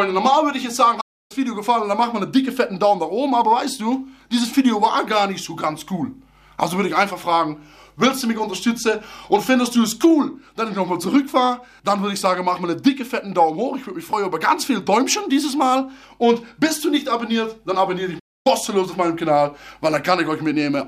normal würde ich jetzt sagen, das Video gefallen, dann macht man einen dicke fetten Daumen nach oben, aber weißt du, dieses Video war gar nicht so ganz cool. Also würde ich einfach fragen, willst du mich unterstützen und findest du es cool, dass ich nochmal zurückfahre? Dann würde ich sagen, mach mal einen dicke, fetten Daumen hoch. Ich würde mich freuen über ganz viele Däumchen dieses Mal. Und bist du nicht abonniert, dann abonniere dich kostenlos auf meinem Kanal, weil dann kann ich euch mitnehmen